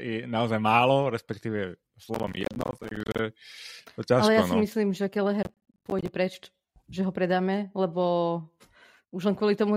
je naozaj málo, respektíve slovom jedno, takže to ťažko. Ale ja no. si no. myslím, že Keleher pôjde preč, že ho predáme, lebo už len kvôli tomu